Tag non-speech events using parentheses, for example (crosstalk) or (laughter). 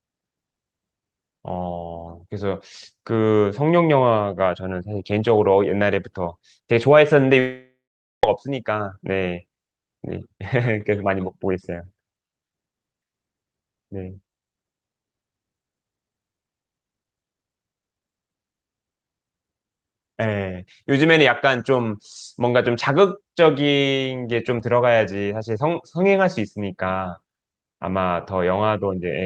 어, 그래서 그 성룡 영화가 저는 사실 개인적으로 옛날에부터 되게 좋아했었는데 없으니까, 네. 네. (laughs) 그래서 많이 못 보고 있어요. 네. 예. 요즘에는 약간 좀 뭔가 좀 자극적인 게 좀 들어가야지 사실 성, 성행할 수 있으니까 아마 더 영화도 이제 예,